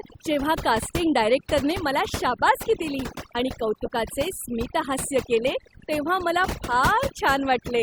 जेव्हा कास्टिंग डायरेक्टरने मला शाबासकी दिली आणि कौतुकाचे स्मितहास्य केले तेव्हा मला फार छान वाटले.